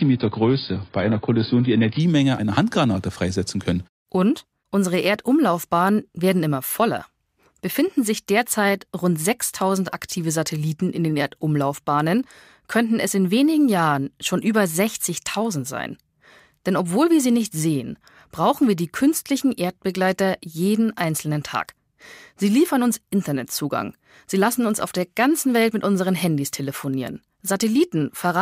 Zentimetergröße bei einer Kollision die Energiemenge einer Handgranate freisetzen können. Und unsere Erdumlaufbahnen werden immer voller. Befinden sich derzeit rund 6000 aktive Satelliten in den Erdumlaufbahnen, könnten es in wenigen Jahren schon über 60.000 sein. Denn obwohl wir sie nicht sehen, brauchen wir die künstlichen Erdbegleiter jeden einzelnen Tag. Sie liefern uns Internetzugang. Sie lassen uns auf der ganzen Welt mit unseren Handys telefonieren. Satelliten verraten